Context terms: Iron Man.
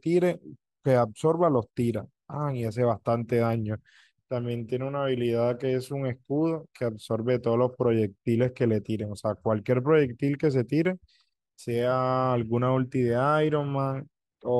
tire, que absorba, los tira. Ah, y hace bastante daño. También tiene una habilidad que es un escudo que absorbe todos los proyectiles que le tiren. O sea, cualquier proyectil que se tire sea alguna ulti de Iron Man